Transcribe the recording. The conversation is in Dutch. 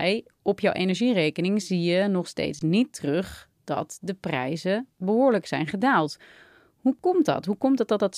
jij, op jouw energierekening zie je nog steeds niet terug dat de prijzen behoorlijk zijn gedaald. Hoe komt dat? Hoe komt het dat dat